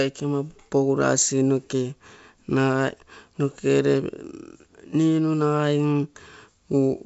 aike ama pogurasi noke nagai nokegere ninu nagai mm